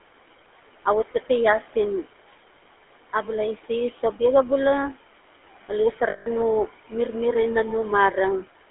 awatwati ya sin abala eses o biaxa bula ngali xosora no mirmir ina no mareng.